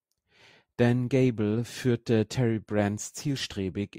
Dan Gable führte Terry Brands zielstrebig